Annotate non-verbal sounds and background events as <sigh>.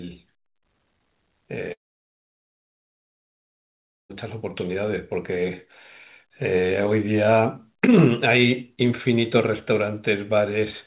eh, muchas oportunidades, porque Eh, hoy día <clears throat> hay infinitos restaurantes, bares,